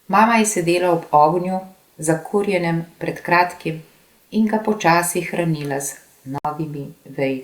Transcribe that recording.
Mama je sedela ob ognju, zakurjenem pred kratkim, in ga počasi hranila z novimi